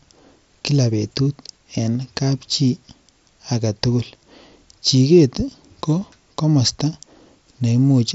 kila betut eng kap chii age tugul. Chikeet ko komosta neimuch